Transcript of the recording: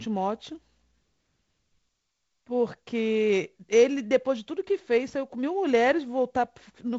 Timóteo, porque ele, depois de tudo que fez, saiu com mil mulheres, voltar p- no